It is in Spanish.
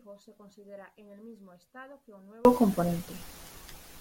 nuevo componente.